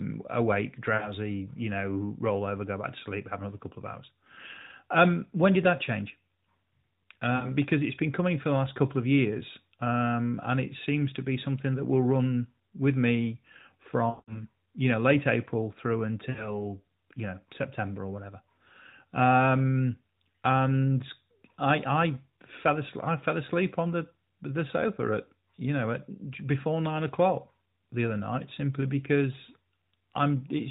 awake, drowsy, you know, roll over, go back to sleep, have another couple of hours. Um, when did that change? um, because it's been coming for the last couple of years, um, and it seems to be something that will run with me from you know late April through until you know September or whatever. Um, and I I fell asleep, I fell asleep on the the sofa at you know at before nine o'clock the other night simply because I'm it's